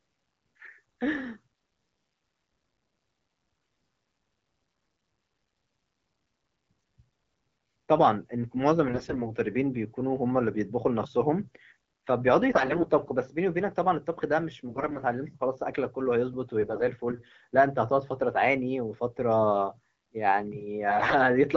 طبعا ان معظم الناس المغتربين بيكونوا هم اللي بيطبخوا لنفسهم فبيقعدوا يتعلموا الطبخ بس بيني وبينك طبعا الطبخ ده مش مجرد ما اتعلمت خلاص اكلك كله هيظبط ويبقى زي الفل لا انت هتقعد فتره تعاني وفتره يعني يطلع